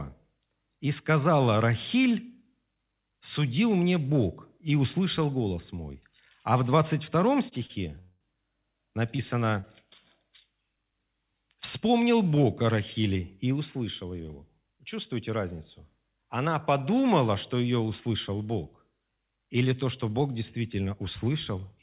«И сказала Рахиль, судил мне Бог, и услышал голос мой, а в 22 стихе написано «Вспомнил Бог о Рахиле и услышал его». Чувствуете разницу? Она подумала, что ее услышал Бог, или то, что Бог действительно услышал